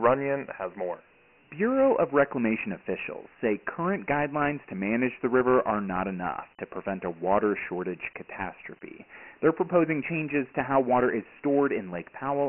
Runyon has more. Bureau of Reclamation officials say current guidelines to manage the river are not enough to prevent a water shortage catastrophe. They're proposing changes to how water is stored in Lake Powell